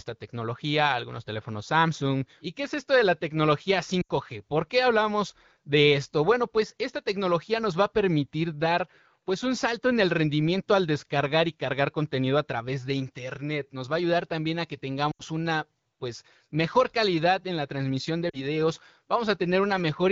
esta tecnología, algunos teléfonos Samsung. ¿Y qué es esto de la tecnología 5G? ¿Por qué hablamos de esto? Bueno, pues esta tecnología nos va a permitir dar pues un salto en el rendimiento al descargar y cargar contenido a través de internet. Nos va a ayudar también a que tengamos una pues mejor calidad en la transmisión de videos, vamos a tener una mejor